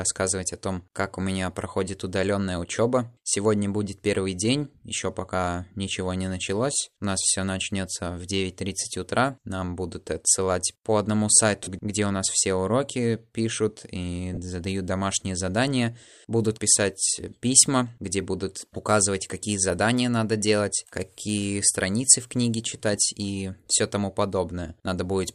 рассказывать о том, как у меня проходит удаленная учеба. Сегодня будет первый день, еще пока ничего не началось. У нас все начнется в 9.30 утра. Нам будут отсылать по одному сайту, где у нас все уроки пишут и задают домашние задания. Будут писать письма форма, где будут указывать, какие задания надо делать, какие страницы в книге читать и все тому подобное. Надо будет